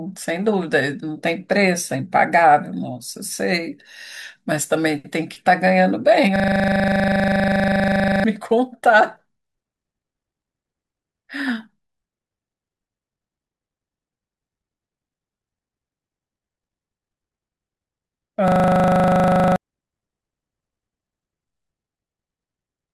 sem dúvida, não tem preço, é impagável, nossa, eu sei. Mas também tem que estar ganhando bem. Eu me contar.